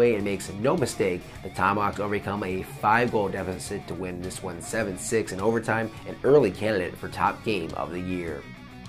and makes no mistake. The Tomahawks overcome a five-goal deficit to win this one 7-6 in overtime, an early candidate for top game of the year.